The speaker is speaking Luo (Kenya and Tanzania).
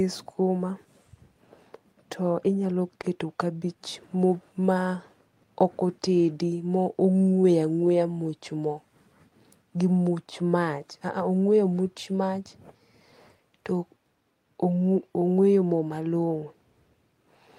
skuma, to inyalo keto kabich ma ok otedi mong'weyo ang'weya much mo gi much mach. A a ong'weyoo much mach to ong'weyo mo malong'o.